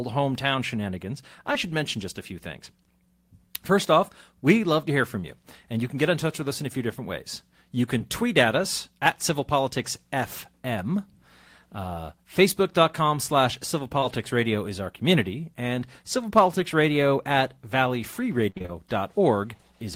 hometown shenanigans, I should mention just a few things. First off, we love to hear from you, and you can get in touch with us in a few different ways. You can tweet at us at Civil Politics FM. Uh, Facebook.com slash Civil Politics Radio is our community, and Civil Politics Radio at valleyfreeradio.org is